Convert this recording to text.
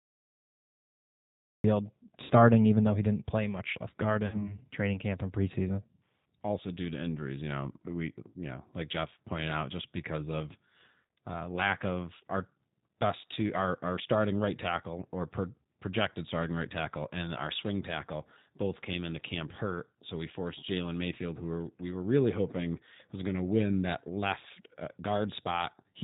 Mayfield starting, even though he didn't play much left guard training camp and preseason. Also, due to injuries, you know, we, you know, like Jeff pointed out, just because of uh, lack of our best two, our, our starting right tackle or pro- projected starting right tackle and our swing tackle both came into camp hurt. So we forced Jalen Mayfield, who were, we were really hoping was going to win that left uh, guard spot. He